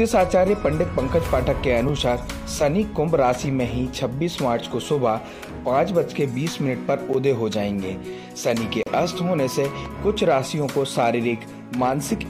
आचार्य पंडित पंकज पाठक के अनुसार शनि कुंभ राशि में ही 26 मार्च को सुबह पाँच बज के बीस मिनट पर उदय हो जाएंगे शनि के अस्त होने से कुछ राशियों को शारीरिक मानसिक